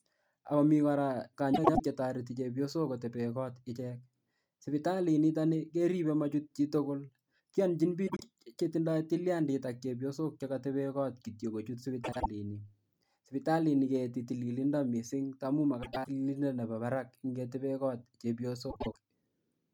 Ako mii kora kanyaik che toreti chepyosok kotebe koot ichek. Sipitalit nitoni keribe machut chitugul. Kiyonchin biik che tindoi tiliandit ak chepyosok che katebe koot kityo kochut sipitalit ni. Sipitalit ni keti tililindo missing amu magat tiilindo nebo barak ngetebe kot chepyosok.